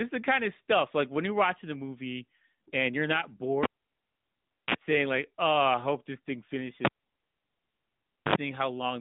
is the kind of stuff like when you're watching a movie and you're not bored saying like, "Oh, I hope this thing finishes." questioning how long